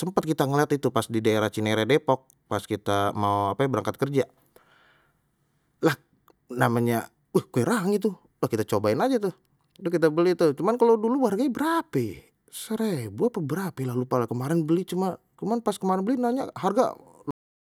sempat kita ngelihat itu pas di daerah cinere depok pas kita mau apa berangkat kerja lah namanya uh kue rangi tuh kita cobain aja tuh udah kita beli itu cuman kalau dulu harganya berape ye, serebu ape berape lah lupa lah kemarin beli cuma cuma pas kemarin beli nanya harga lumayan